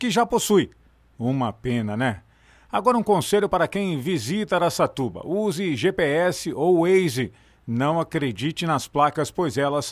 que já possui. Uma pena, né? Agora um conselho para quem visita Araçatuba: use GPS ou Waze. Não acredite nas placas, pois elas